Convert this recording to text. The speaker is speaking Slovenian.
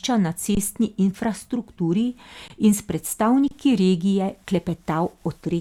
na cestni infrastrukturi in s predstavniki regije klepetal o